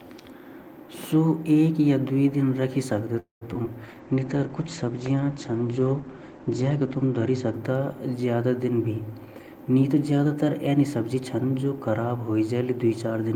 जु हमारी जु जैविक सब्जियाँ छिन उ ता हमारी भोत दिन तक चलन अर जु हमा नॉन जैविक सब्जियाँ छिन वेता हम ज़्यादा से ज़्यादा चार पाँच या द्वी तीन दिन तक रख सकन वेगा बाद उ फ्रिज मा भी खराब वॉन्ड लगन ता येगा हिसाब से हमुन अपा देख्यण्ड की सब्जी कण छिन अर वेगा हिसाब से हम